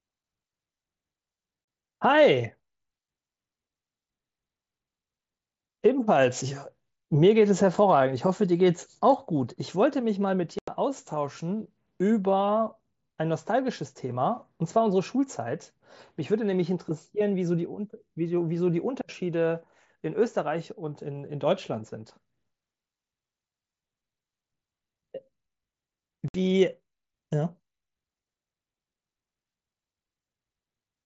Hi, ebenfalls. Ich, mir geht es hervorragend. Ich hoffe, dir geht's auch gut. Ich wollte mich mal mit dir austauschen über ein nostalgisches Thema, und zwar unsere Schulzeit. Mich würde nämlich interessieren, wie so die, Un- wie so, wie so die Unterschiede in Österreich und in, in Deutschland sind. Wie, ja,